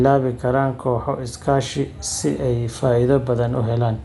bilaabi karaan kooxo iskaashi si ay faa'iido badan u helaan.